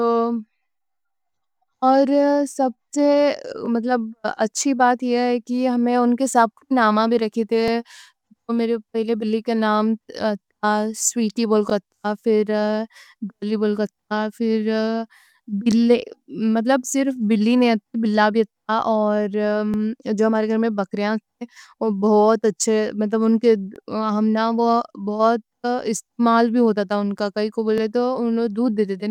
اور سب سے اچھی بات ہی یہ ہے کہ ہمنا ان کے سب نام بھی رکھے تھے۔ اور میری پہلی بلی کا نام سویٹی بول کے رکھے تھے۔ اور پھر گلی بول کے تھا، بلی مطلب صرف بلی نہیں، بلّا بھی تھا۔ پر جو ہمارے گھر میں بکریاں تھے، بہت اچھے، مطلب ان کا استعمال بھی ہوتا تھا۔ ان کا کائیں کوں بولے تو وہ دودھ دیتے